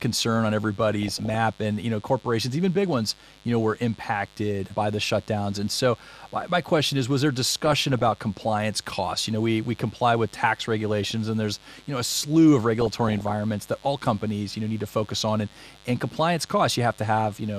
concern on everybody's map. And, you know, corporations, even big ones, you know, were impacted by the shutdowns. And so my, my question is, was there discussion about compliance costs? You know, we, we comply with tax regulations and there's, you know, a slew of regulatory environments that all companies, you know, need to focus on. And, and compliance costs, you have to have, you know,